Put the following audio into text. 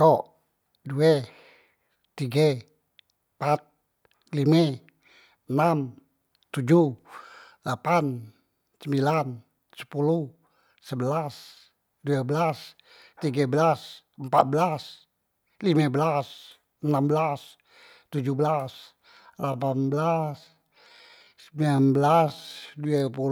sikok, due, tige, mpat, lime, enam, tojoh, lapan, sembilan, sepoloh, sebelas, due belas, tige belas, empat belas, lime belas, enam belas, tojoh belas, lapan belas, sembilan belas, due